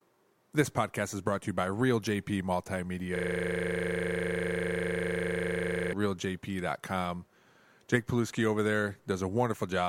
This podcast is brought to you by Reel JP Multimedia. reeljp.com. Jake Paluski over there does a wonderful job,